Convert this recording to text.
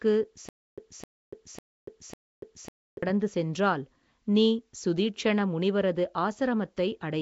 கடந்து சென்றால் நீ சுதீட்சண முனிவரது ஆசிரமத்தை